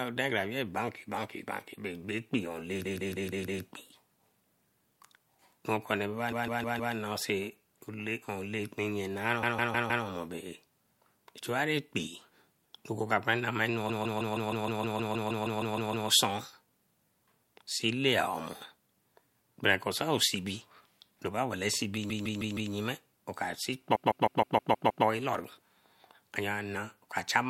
toro dan kara weeh banky banky banky bae egben ekpee or le ekpee? okone bae nasay nyen naru onno bae ehye. Chuara ekpee ra oka ka chu nmay nu osun see laya omo berekor aoou sibi, oba wale sibe yime, oka si kpoi loru oka chama